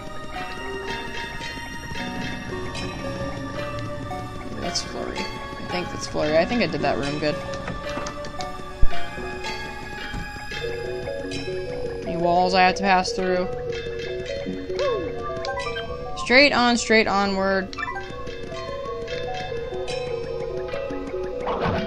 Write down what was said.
That's Flurrie. I think that's Flurrie. I think I did that room good. walls I have to pass through. Straight on, straight onward.